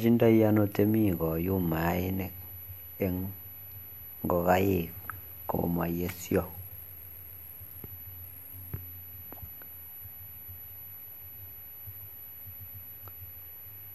Imwochindoino temik koyum mainik en ngokaik komoyesio?